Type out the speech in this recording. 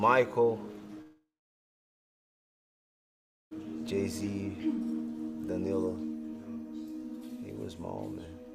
Michael, JZ, Danilo. He was my own